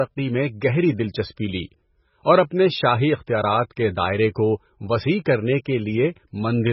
ترقی میں گہری دلچسپی لی اور اپنے شاہی اختیارات کے دائرے کو وسیع کرنے کے لیے مندروں